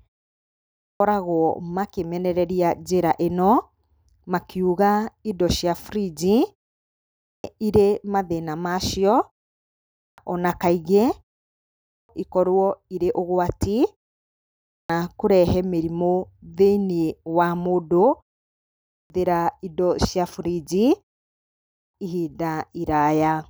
nĩmakoragwo makĩmenereria njĩra ĩno, makiuga indo cia burinji irĩ mathĩna macio, ona kaingĩ ikorwo irĩ ũgwati kana kũrehe mĩrimũ thĩiniĩ wa mũndũ ahũthĩra indo cia burinji ihinda iraya.